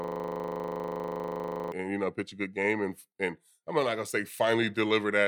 and you know pitch a good game and and I'm not gonna say finally deliver that